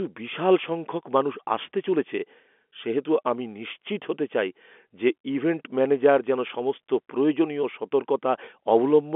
বিশাল সংখ্যক মানুষ আসতে চলেছে, সেহেতু আমি নিশ্চিত হতে চাই যে ইভেন্ট ম্যানেজার যেন সমস্ত প্রয়োজনীয় সতর্কতা অবলম্বন